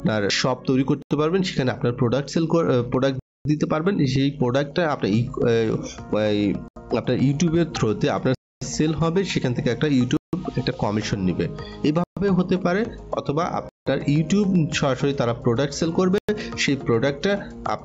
আপনার শপ তৈরি করতে পারবেন সেখানে আপনার প্রোডাক্ট সেল প্রোডাক্ট দিতে পারবেন সেই প্রোডাক্টটা আপনার আপনার ইউটিউবের থ্রুতে আপনার সেল হবে সেখান থেকে একটা ইউটিউব একটা কমিশন নেবে এভাবে হতে পারে অথবা আপনার ইউটিউব সরাসরি তারা প্রোডাক্ট সেল করবে সেই প্রোডাক্টটা